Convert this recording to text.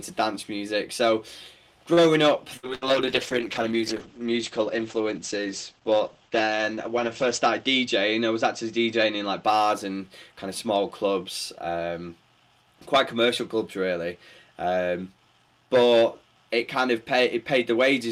into dance music. So growing up, there was a load of different kind of music musical influences, but then when I first started DJing, I was actually DJing in like bars and kind of small clubs, um, quite commercial clubs really. Um, but it kind of paid it paid the wages.